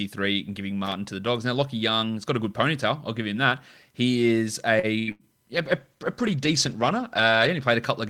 63 and giving Martin to the dogs. Now, Lachie Young has got a good ponytail. I'll give him that. He is a yeah, a, a pretty decent runner. Uh, he only played a couple of